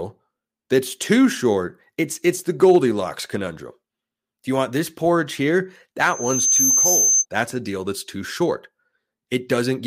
that's too short, it's it's the Goldilocks conundrum. Do you want this porridge here? That one's too cold. That's a deal that's too short. It doesn't